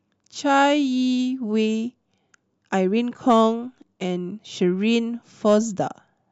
Chai Yee Wei Irene Khong and Shirin Fozdar